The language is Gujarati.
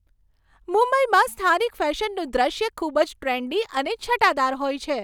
મુંબઈમાં સ્થાનિક ફેશનનું દ્રશ્ય ખૂબ જ ટ્રેન્ડી અને છટાદાર હોય છે.